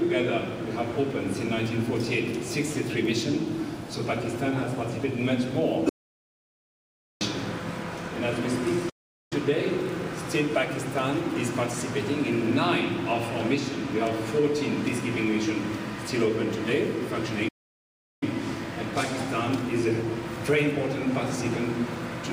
Altogether, we have opened since 1948 63 missions, so Pakistan has participated much more mission. And as we speak today, still Pakistan is participating in nine of our missions. We have 14 peacekeeping missions still open today, functioning, and Pakistan is a very important participant to